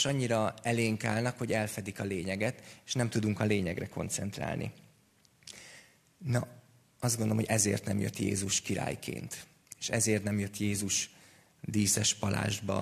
annyira elénk állnak, hogy elfedik a lényeget, és nem tudunk a lényegre koncentrálni. Na, azt gondolom, hogy ezért nem jött Jézus királyként, és ezért nem jött Jézus díszes palástba,